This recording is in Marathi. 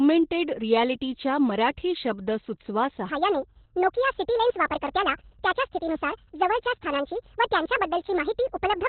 ऑगमेंटेड रिॲलीटीच्या मराठी शब्द सुचवा सहाय्याने नोकिया सिटी लेन्स वापरकर्त्याला त्याच्या स्थितीनुसार जवळच्या स्थानांची व त्यांच्याबद्दलची माहिती उपलब्ध